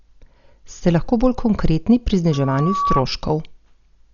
Ste lahko bolj konkretni pri zniževanju stroškov?